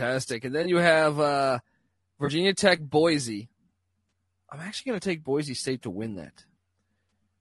fantastic! And then you have uh, Virginia Tech, Boise. I'm actually going to take Boise State to win that.